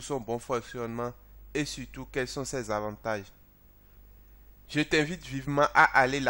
son bon fonctionnement et surtout quels sont ses avantages Je t'invite vivement à aller la